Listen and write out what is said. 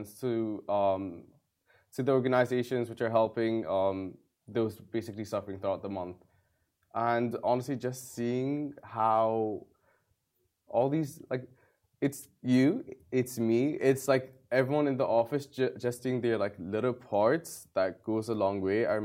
to, um, to the organizations which are helping um, those basically suffering throughout the month. And honestly, just seeing how all these, like, it's you, it's me, it's like everyone in the office ju- just doing their like little parts that goes a long way. I